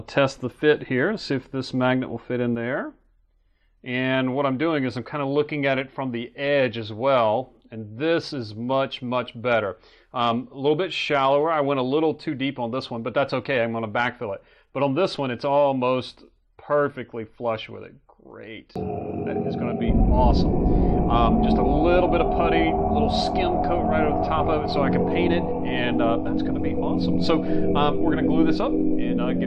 to test the fit here, see if this magnet will fit in there. And what I'm doing is I'm kind of looking at it from the edge as well and this is much, much better. Um, a little bit shallower. I went a little too deep on this one, but that's okay. I'm going to backfill it. But on this one, it's almost perfectly flush with it. Great. That is going to be awesome. Um, just a little bit of putty, a little skim coat right over the top of it so I can paint it, and uh, that's going to be awesome. So um, we're going to glue this up and uh, get